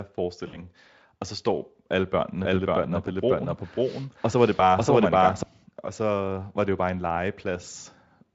gala-forestilling. Og så står alle børnene, balletbørnene på broen, og så var det bare, så var man i gang. Og så var det jo bare en legeplads